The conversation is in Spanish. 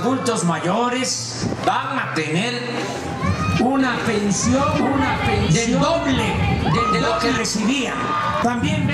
adultos mayores van a tener una pensión del doble de lo que recibían. También